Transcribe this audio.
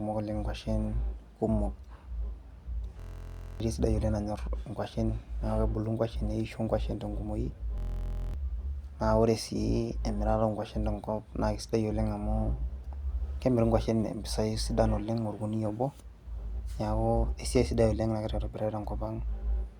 kumok oleng' inkuashin kumok, enterit sidai oleng' nanyorr inkuashin naakebulu nkuashin neisho nkuashin tenkumoi. Naa ore sii emirata oonkuashin tenkop naaisidai oleng amuu kemiri inkuashin impisai sidan oleng olkunia obo. Neakuu esiai sidai oleng' nagira aitobirari tenkopang